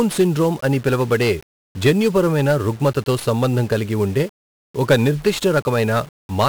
syndrome అని పిలవబడే జన్యుపరమైన రుగ్మతతో సంబంధం కలిగి ఉండే ఒక నిర్దిష్ట రకమైన